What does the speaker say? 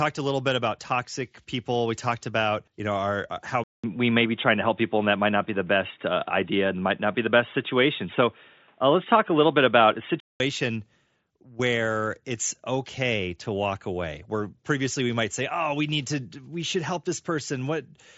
talked a little bit about toxic people. We talked about you know our uh, how we may be trying to help people, and that might not be the best uh, idea, and might not be the best situation. So uh, let's talk a little bit about a situation where it's okay to walk away. Where previously we might say, "Oh, we need to, we should help this person." What